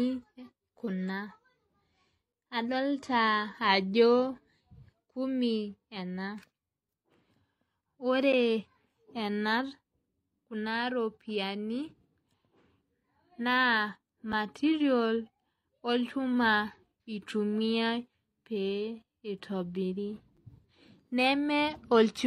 kuna. Adolita ajo kumi enaa . Ore ena kuna ropiani naa material olchuma itumia pee itobiri. Neme